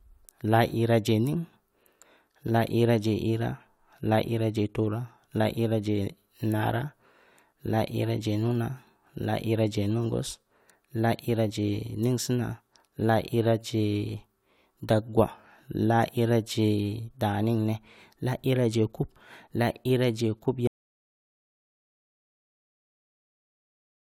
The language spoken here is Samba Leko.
Laa iiraa je ning, laa iiraa je iira, laa iiraa je tooraa, laa iiraa je naraa, laa iiraa je nunaa, laa iiraa je nungwas, laa iiraa je ninsinaa, laa iiraa je dagwaa, laa iiraa je daningni, laa iiraa je kub, laa iiraa je kub